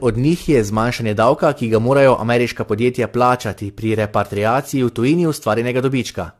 od njih je zmanjšanje davka, ki ga morajo ameriška podjetja plačati pri repatriaciji v tujini ustvarjenega dobička.